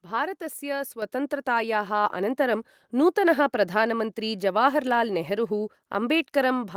भारतस्य स्वतन्त्रतायाः अनन्तरं, नूतनः प्रधानमन्त्री जवाहरलालनेहरूः, अम्बेडकरं